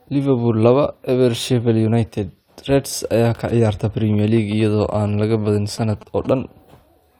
Liverpool 2-0 Sheffield United: Reds ayaa ka ciyaarta Premier League iyada oo aan laga badin sanadka oo dhan